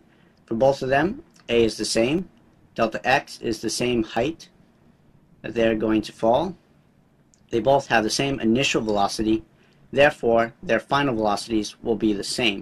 For both of them, a is the same, delta x is the same height that they're going to fall. They both have the same initial velocity, therefore their final velocities will be the same.